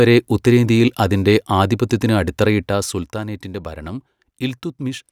വരെ ഉത്തരേന്ത്യയിൽ അതിന്റെ ആധിപത്യത്തിന് അടിത്തറയിട്ട സുൽത്താനേറ്റിന്റെ ഭരണം ഇൽതുത്മിഷ്